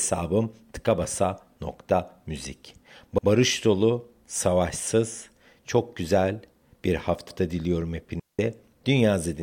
hesabım tıkabasa.müzik Barış dolu, savaşsız, çok güzel bir hafta diliyorum hepinize. Dünyazı